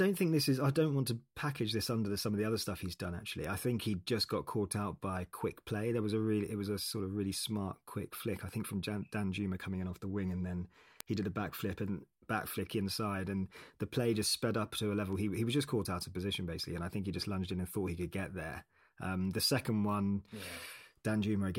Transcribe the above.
don't think this is. I don't want to package this under the, some of the other stuff he's done. Actually, I think he just got caught out by quick play. There was a really it was a sort of really smart quick flick. I think from Jan, Danjuma coming in off the wing, and then he did a backflip, and back flick inside and the play just sped up to a level he, he was just caught out of position basically and I think he just lunged in and thought he could get there um, the second one yeah. Danjuma again